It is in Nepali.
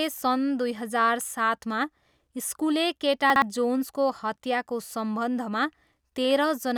सन् दुई हजार सातमा स्कुले केटा जोन्सको हत्याको सम्बन्धमा तेह्रजनालाई